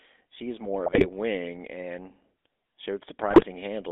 she's more of a wing and showed surprising handle.